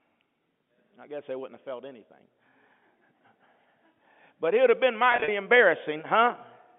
I guess they wouldn't have felt anything. But it would have been mightily embarrassing, huh?